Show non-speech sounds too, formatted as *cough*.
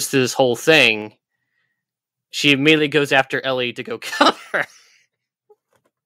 through this whole thing, she immediately goes after Ellie to go *laughs* kill her.